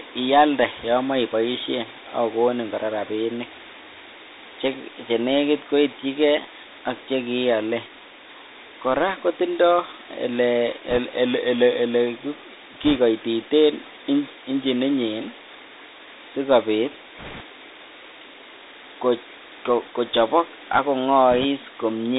ialde yomoiboishen ak kokonin kora rabinik chenekit koityike ak chekiiolen, kora kotindo elekikoititen ingininyin sikobit kochopok ak kongois komie.